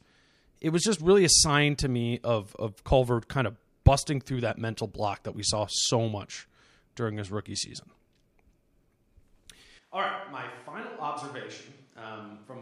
it was just really a sign to me of of Culver kind of busting through that mental block that we saw so much during his rookie season. All right, my final observation um, from